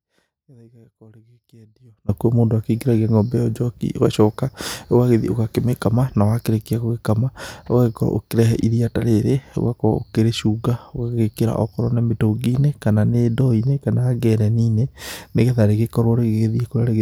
Nakuo mũndũ akĩingĩragia ng'ombe ĩo njoki ũgacoka ũgagĩthiĩ ũgakĩmĩkama. Na wakĩrĩkia gũgĩkama, ũgagĩkorwo ũkĩrehe iria ta rĩrĩ ũgakorwo ũkĩrĩcunga, ũgagĩkĩra okorwo nĩ mĩtũnginĩ, kana nĩ ndo-inĩ, kana ngereninĩ. Nĩgetha rĩgĩkorwo rĩgĩgĩthiĩ kũrĩa